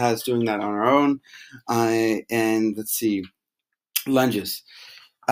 has doing that on our own. Uh, and let's see, lunges.